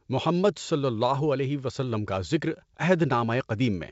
محمد صلی اللہ علیہ وسلم کا ذکر عہد نامۂ ِقدیم میں۔